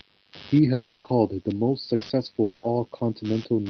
He has called "the most successful all Continental